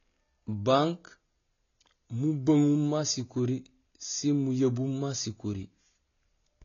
Banque mubaŋuum ma sikori siin muyabuum ma sikori